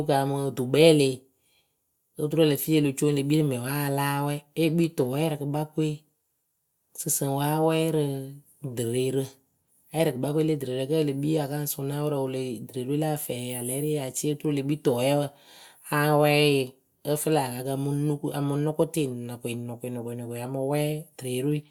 kaaamɨ otukpɛɛmlɩ oturu ǝ lǝ fɨ yɨ o lo coŋ e le kpii rɨ mɛŋwe a láa wɛɛ e kpii tʊʊwɛɛwǝ rɨ kɨkpakǝ we sɨsǝŋwǝ a wɛɛ rɨ dɨreerǝ a yɩrɩ kɨkpakǝ le dɨreerǝ kǝ́ e le kpii a ka ŋ sʊʊ naawʊrǝ wɨ le dɨreerǝ we la afɛɛyǝ alɛɛrɩye ya cɩɩ e le kpii tʊwɛɛwǝ a wɛɛ yǝ ǝ fɨ lä akaakǝ o mɨ nuku a mɨ nʊkʊtɩ nʊkwɩ nʊkwɩ nʊkwɩ nʊkwɩ a mɩ wɛɛ dɨreerǝ.